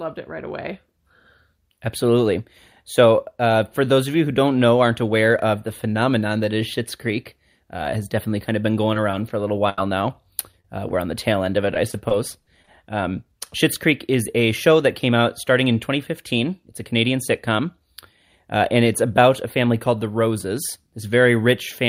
loved it right away. Absolutely. So, uh, for those of you who don't know, aren't aware of the phenomenon that is Schitt's Creek, uh, has definitely kind of been going around for a little while now uh, we're on the tail end of it, I suppose. Um, Schitt's Creek is a show that came out starting in 2015. It's a Canadian sitcom, uh, and it's about a family called the Roses. This very rich,